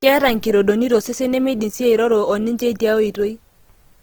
Ketaa nkorondoni tosesen nemeidim sii airoror oninche tiae oitoi.